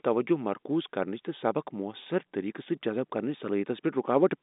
توجہ مرکوز کرنچ تہٕ سبق مؤثر طریقہٕ سۭتۍ جذب کرنچ صلاحیتس منٛز رکاوٹ